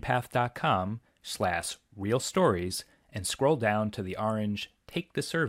slash real stories and scroll down to the orange Take the Survey